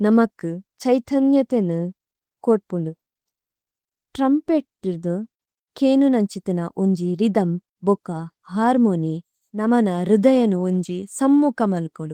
നമകി ചഈതനിയതിന കഊഡപദു। ടരമപടിഡദം കഇനം നചിതന ഉംജി രിദമ, ബഗാ, ഹാരമഓനി, നമാന രദയനം ഉംജി സഃമഓകമനപദു।